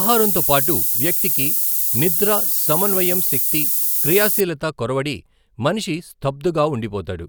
ఆహారంతో పాటు వ్యక్తికి నిద్ర సమన్వయం శక్తి క్రియాశీలత కొరవడి మనిషి స్థబ్ధుగా ఉండిపోతాడు.